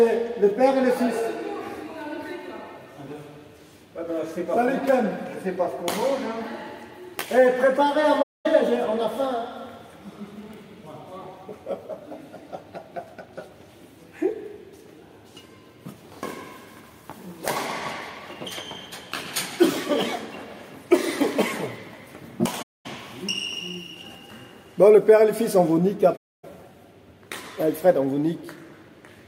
les, le père et le ah, fils. Bah, Salut, Ken. C'est pas ce qu'on mange, hein. Eh, préparez à on a faim. Hein. Bon, le Père et le Fils, on vous nique après. Eh, Avec Fred, on vous nique.